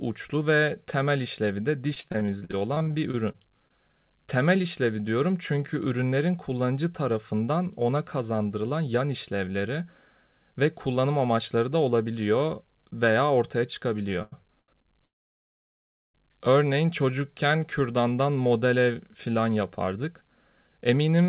uçlu ve temel işlevi de diş temizliği olan bir ürün. Temel işlevi diyorum çünkü ürünlerin kullanıcı tarafından ona kazandırılan yan işlevleri ve kullanım amaçları da olabiliyor veya ortaya çıkabiliyor. Örneğin çocukken kürdandan model ev filan yapardık. Eminim